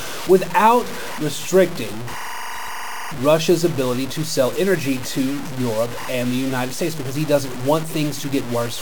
without restricting Russia's ability to sell energy to Europe and the United States because he doesn't want things to get worse